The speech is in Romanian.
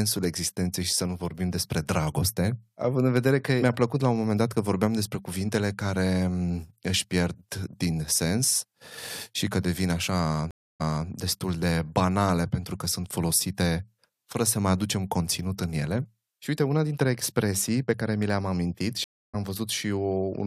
existenței și să nu vorbim despre dragoste, având în vedere că mi-a plăcut la un moment dat că vorbeam despre cuvintele care mm, își pierd din sens și că devin așa destul de banale pentru că sunt folosite fără să mai aducem conținut în ele. Și uite, una dintre expresii pe care mi le-am amintit și am văzut și o, un